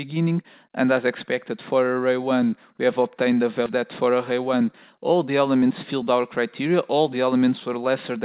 beginning. And as expected for array 1, we have obtained the value that for array 1, all the elements filled our criteria, all the elements were lesser